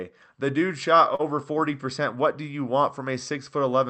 The dude shot over 40%. What do you want from a 6'11